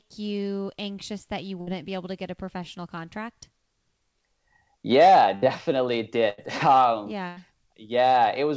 you anxious that you wouldn't be able to get a professional contract? Yeah, definitely did. Um, yeah. Yeah, it was